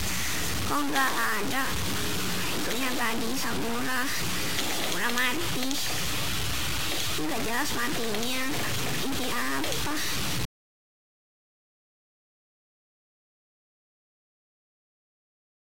kok nggak ada itu yang tadi sakura sakura mati nggak jelas matinya ini apa